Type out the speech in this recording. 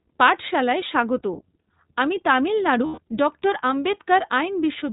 পাঠশালায় স্বাগত! আমি তামিলনাড়ু ডক্টর আম্বেদকর আইন